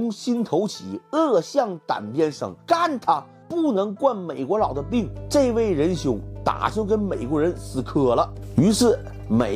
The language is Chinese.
心头起，恶向胆边生，干他！不能惯美国佬的病，这位仁兄打算跟美国人死磕了。于是，美